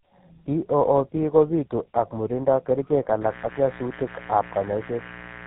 BOOP ko bitu ak murindo, kerichek alak ak nyasutik ab kanyaiset